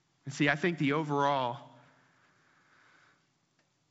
And see, I think the overall,